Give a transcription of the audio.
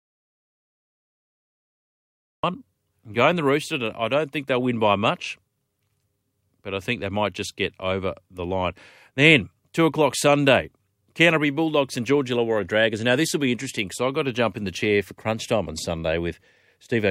one. Going the Roosters, I don't think they'll win by much, but I think they might just get over the line. Then, 2 o'clock Sunday, Canterbury Bulldogs and Georgia Illawarra Dragons. Now, this will be interesting because I've got to jump in the chair for crunch time on Sunday with Steve